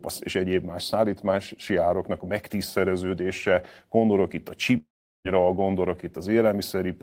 és egyéb más szállítmási áraknak a megtízszereződése, gondolok itt a chip hiányra, gondolok itt az élelmiszeripari